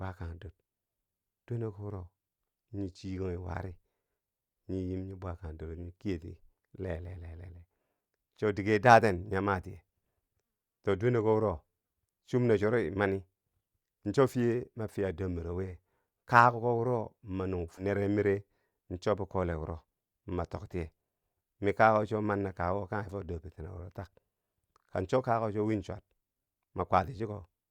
bwakandor, dweneko wuro nyo chikonghi wari nyo yim nyi bwakang doroti, nyo kiyeti lelelele cho dige daten nyo ma tiye, to duwe neko wuro chum na chuwori mani, cho fiye ma fiya dormiro wiye kakuko wuro ma nung fwor nere mire cho bikole wuro ma toktiye mi kakuko chuwa man na kakukko kanghe fo dorbitenero wo tak, kan cho kakukko chuwa win chwat ma kwati chiko